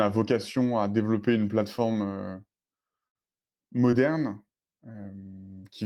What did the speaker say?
a vocation à développer une plateforme euh, moderne euh, qui